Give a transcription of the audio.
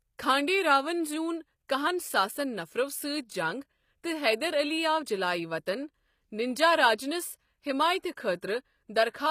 کھانڈے راؤن زیٛوٗن کہہن ساسن نفرو سۭتۍ جنگ، تہٕ حیدر علی آو جلایہ وطن ننجاراجنس حیمایتہٕ خٲطرٕ درخاصت